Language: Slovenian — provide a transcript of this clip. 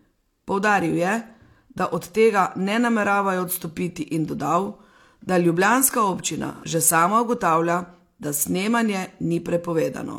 Poudaril je, da od tega ne nameravajo odstopiti, in dodal, da ljubljanska občina že sama ugotavlja, da snemanje ni prepovedano.